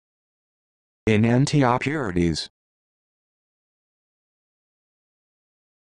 In anti Antiochurides.